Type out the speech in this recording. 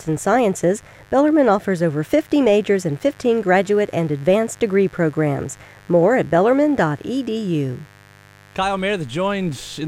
and sciences, Bellarmine offers over 50 majors and 15 graduate and advanced degree programs. More at bellarmine.edu. Kyle Meredith joined in